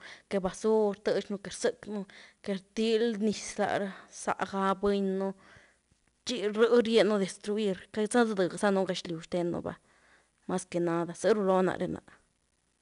que basur rtëtch-nú, que rzëky nú, que rtily niz la rá záh gá buny nu’ txi ry ryenynu destruir, kazadë zanu gax-lyw xten nú va, mas que nada, zy rlulóh naréh ná.